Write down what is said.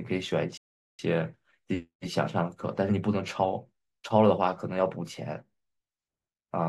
可以选一些自己想上的课，但是你不能超，超了的话可能要补钱啊。